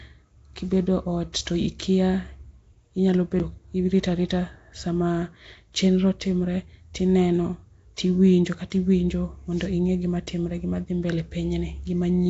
Kibedo ot to ikia inyalo bedo irito arita sama chenro timore tineno tiwinjo kata iwinjo mondo inge gima timre gima dhi mbele e pinyni gima